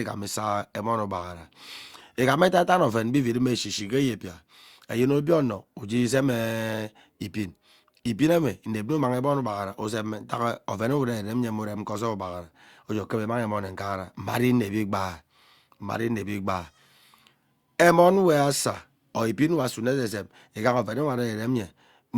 ghami isaa emon ugbaghara. Igham edaidan oven be ivirume eshishi yebia eyen obie ono ughe ezemee ibing ininewe inep mme umang emone ugbaghara uzemme ntak ovenewe ureererenye mme urem ghe, ozoi ugbaghara ughee kuva imang emone ughara mmari imeri gbaa mari nevi gbaa emon we asa or inin we asune ezezemye ighaha oven ewe asune ererenye ighaha